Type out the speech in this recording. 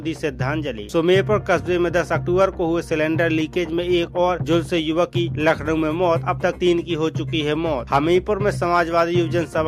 दी श्रद्धांजलि सुमेरपुर कस्बे में दस अक्टूबर को हुए सिलेंडर लीकेज में एक और झुलसे युवक की लखनऊ में मौत अब तक तीन की हो चुकी है मौत हमीपुर में समाजवादी युवजन